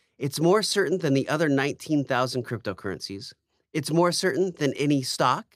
It's more certain than the other 19,000 cryptocurrencies. It's more certain than any stock.